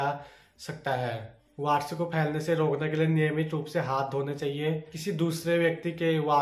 जा सकता है वाट्स को फैलने से रोकने के लिए नियमित रूप से हाथ धोने चाहिए किसी दूसरे व्यक्ति के वाट्स